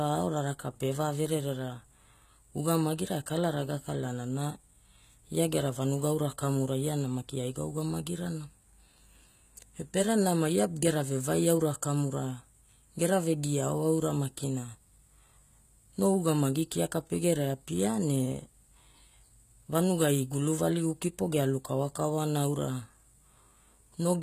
aora raka pevavererera ugamagira e kalara ga kalana na ia gera vanuga aura kamura iana maki ai gaugamagira ai gakalaana. Pe pere nama ia gera vevai aura kamura gera vegiaao aura makina no ugamagi kiaka pegere apia ne vanugai guluvaligu kipo gealu kawakawana aura no